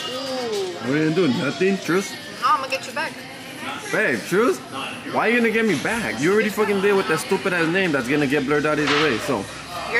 Ooh. We ain't doing do nothing, Truth? No, I'm gonna get you back. Babe, Truth? Why are you gonna get me back? You already fucking did with that stupid ass name that's gonna get blurred out either way, so. Yours